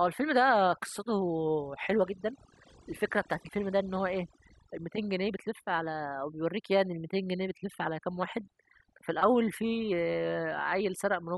اه الفيلم ده قصته حلوة جدا الفكرة بتاعت الفيلم ده ان هو ايه ال 200 جنيه بتلف على او بيوريك يعني ال 200 جنيه بتلف على كام واحد ففي الاول في آه، عيل سرق من